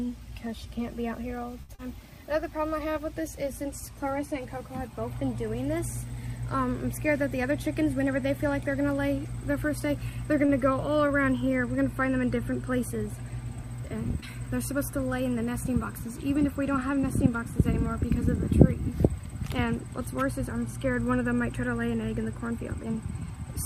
because she can't be out here all the time. Another problem I have with this is since Clarissa and Cocoa have both been doing this, um, I'm scared that the other chickens, whenever they feel like they're going to lay their first egg, they're going to go all around here. We're going to find them in different places. And they're supposed to lay in the nesting boxes, even if we don't have nesting boxes anymore because of the trees. And what's worse is I'm scared one of them might try to lay an egg in the cornfield. And